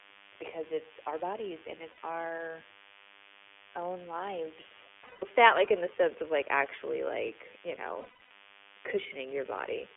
because it's our bodies and it's our own lives. fat, like, in the sense of, like, actually, like, you know, cushioning your body